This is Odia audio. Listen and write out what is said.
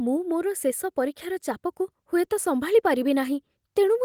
ମୁଁ ମୋର ଶେଷ ପରୀକ୍ଷାର ଚାପକୁ ହୁଏତ ସମ୍ଭାଳି ପାରିବି ନାହିଁ, ତେଣୁ